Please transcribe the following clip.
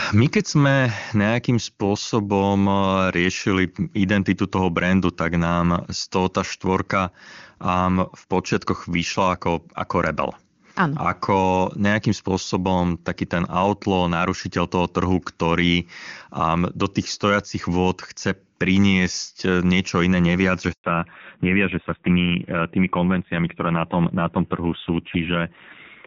My keď sme nejakým spôsobom e, riešili identitu toho brandu, tak nám z toho tá štvorka v počiatkoch vyšla ako, ako rebel. Áno. ako nejakým spôsobom taký ten outlaw, narušiteľ toho trhu, ktorý um, do tých stojacich vôd chce priniesť e, niečo iné, že sa, neviaže sa s tými, e, tými konvenciami, ktoré na tom, na tom trhu sú. Čiže